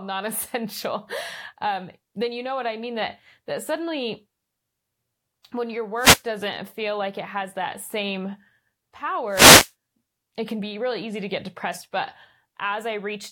non essential, um, then you know what I mean that, that suddenly when your work doesn't feel like it has that same power, it can be really easy to get depressed. But as I reached